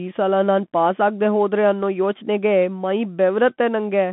ಸಲ ನಾನ್‌ ಪಾಸ್‌ ಆಗ್ದೇ ಹೋದ್ರೆ ಅನ್ನೋ ಯೋಚ್ನೆಗೇ ಮೈ ಬೆವರತ್ತೆ ನಂಗೆ.